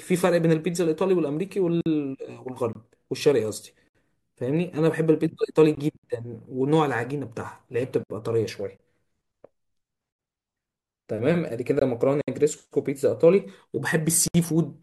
في فرق بين البيتزا الايطالي والامريكي وال- والغربي والشرقي قصدي فاهمني انا بحب البيتزا الايطالي جدا ونوع العجينه بتاعها اللي هي بتبقى طريه شويه تمام ادي كده مكرونه جريسكو بيتزا ايطالي وبحب السي فود